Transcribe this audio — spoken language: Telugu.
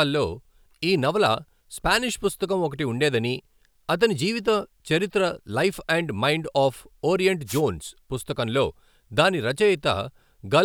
ఈ నవల స్పెనిష్ పుస్తకం ఒకటి ఉండేదని అతని జీవిత చరిత్ర life and mind of Oriental Jones పుస్తకంలో దాని రచయిత